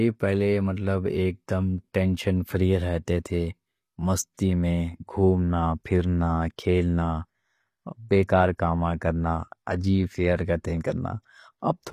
پہلے مطلب ایکدم ٹینشن فری رہتے تھے مستی میں گھومنا پھرنا کھیلنا، بیکار کام کرنا، عجیب سی حرکتیں کرنا اب